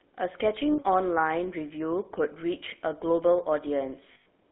a scathing online review could reach a global audience